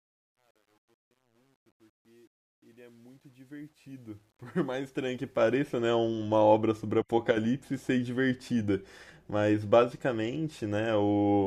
Cara, eu gostei muito porque ele é muito divertido. Por mais estranho que pareça, né, uma obra sobre apocalipse ser divertida. Mas basicamente, né, o,